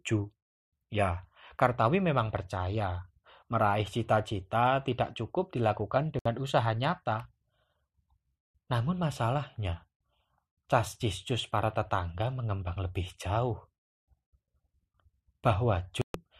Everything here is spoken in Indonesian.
Ya, Kartawi memang percaya meraih cita-cita tidak cukup dilakukan dengan usaha nyata. Namun masalahnya, cas cis para tetangga mengembang lebih jauh. Bahwa Jum